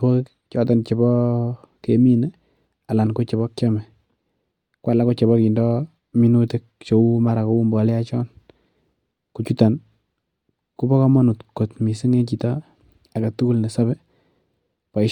choton chebo kemine anan ko chebo kiome kwalak kochebo kindo minutik cheu mara kou mbolea chon kochuton kobo komonut kot missing' en chito aketugul nesobe